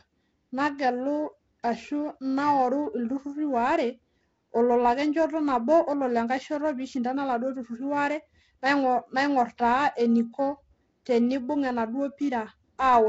nagelu ashu nairuu olturrurri waare ololo ake enchoto nabo ololo enkae piishindana laduoo turrurri waare naigorr taa eniko tenibung enaduoo pira aosh